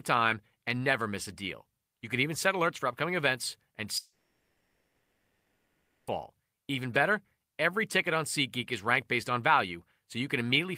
time and never miss a deal. You can even set alerts for upcoming events and fall. Even better, every ticket on SeatGeek is ranked based on value, so you can immediately